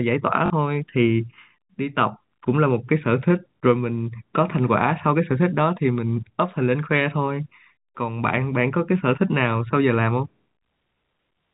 giải tỏa thôi thì đi tập cũng là một cái sở thích rồi mình có thành quả sau cái sở thích đó thì mình up hình lên khoe thôi còn bạn bạn có cái sở thích nào sau giờ làm không